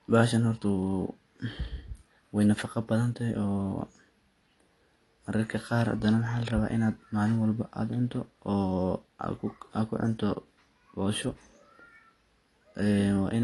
Bahashan horta way nafaqa badhan tahy mararka qar hadanah waxa laraba inad malin walbo inad cunto oo ad kucunto bosho, wa